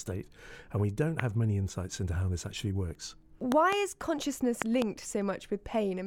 state, and we don't have many insights into how this actually works. Why is consciousness linked so much with pain and